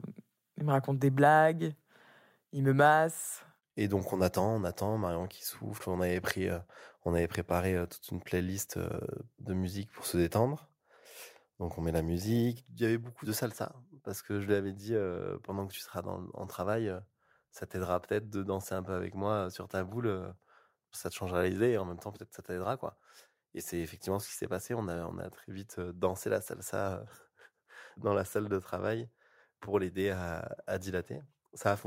il me raconte des blagues, il me masse. Et donc on attend, on attend, Marion qui souffle. On avait pris, euh, on avait préparé toute une playlist de musique pour se détendre. Donc on met la musique. Il y avait beaucoup de salsa parce que je lui avais dit pendant que tu seras en travail, ça t'aidera peut-être de danser un peu avec moi sur ta boule ça te changera l'idée et en même temps, peut-être ça t'aidera, quoi. Et c'est effectivement ce qui s'est passé. On a, on a très vite euh, dansé la salsa euh, dans la salle de travail pour l'aider à, à, dilater. Ça a